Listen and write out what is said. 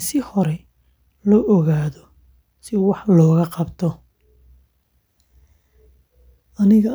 si hore loo ogaado si wax looga qabto. Aniga